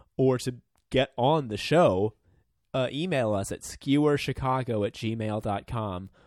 or to get on the show, uh, email us at skewerchicago at gmail.com